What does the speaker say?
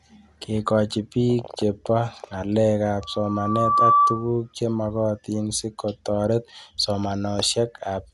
Kekoch pik che chope ng'alek ab somanet ak tuguk chemakatin sikotaret somanoshek ab